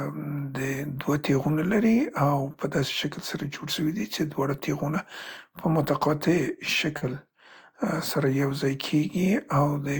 د دوه تیغونه لري او په داسې شکل سره جوړ سوي دي څې دواړه تیغونه په متقاطې شکل ا سره یو ځای کیګي او د